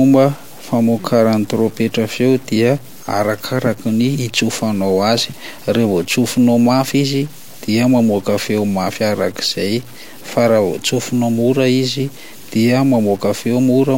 fomba famokaran'ny trompetra feo dia arakaraky ny itsofanao azy, raha vao tsofinao mafy izy dia mamoaka feo mafy arak'izay, fa raha vao tsofinao mora izy dia mamoaka feo moramora.